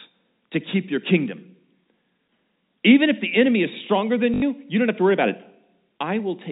to keep your kingdom. Even if the enemy is stronger than you, you don't have to worry about it. I will take